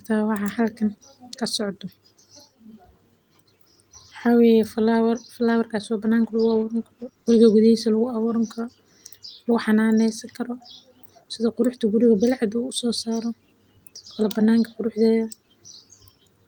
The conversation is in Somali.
kartaa waxa halkan ka socda maxa weye flower flawarkas oo quriga dexdisa ama lagu xananesan karo si bilicda guriga uso saroo kuqexi